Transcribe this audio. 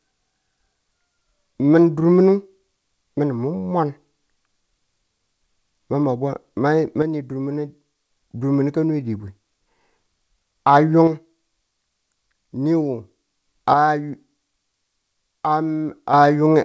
mi̱n durminu mi̱n mu mwan dwe ma bwa ma ma ni durmi̱nu durmi̱nu ka nwe dibwe a yo niwu a yo a- a yo ng